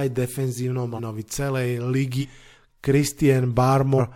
defenzívnom linemanovi celej ligy Christian Barmore